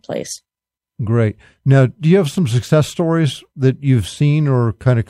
place. Great. Now, do you have some success stories that you've seen or kind of